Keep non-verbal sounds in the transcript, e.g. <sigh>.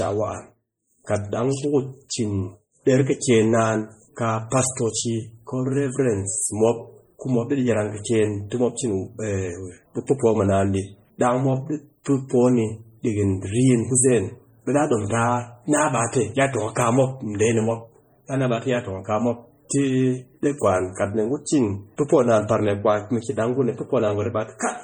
shaawa an, kat dang ku cin, der kɨ ken naan kaa pastoci ko reverens mop ku mop dɨ yakal kɨken ti mop cin <hesitation> pɨ po mɨ naan dɨ baa mop di ɗang mop pɨ poo ni ɗikin rin ku zeen, ɓe daa dom taa naa baa tɨ ya tong kaa mop dee ni mop, daa naa ba tɨ ya tong a kaa mop tɨ dɨ kwan kat mee ngu cin pe poo naan par mee mu ki dang ngu dee pɨ poo ɓe ɗi ba kat,